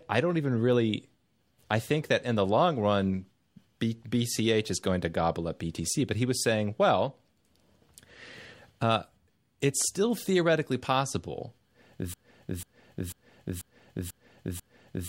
I don't even really, I think that in the long run, B- BCH is going to gobble up BTC. But he was saying, well, uh, it's still theoretically possible that organizations